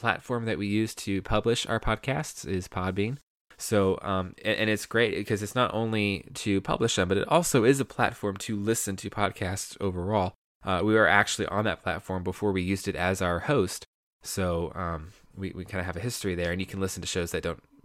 platform that we use to publish our podcasts is Podbean. So, um, and, and, it's great because it's not only to publish them, but it also is a platform to listen to podcasts overall. Uh, we were actually on that platform before we used it as our host. So, um, we, we kind of have a history there, and you can listen to shows that don't